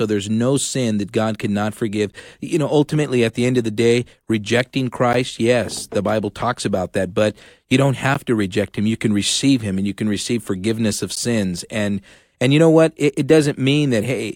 so there's no sin that God cannot forgive. You know, ultimately, at the end of the day, rejecting Christ, yes, the Bible talks about that, but you don't have to reject him. You can receive him and you can receive forgiveness of sins. And and you know what? It, it doesn't mean that hey,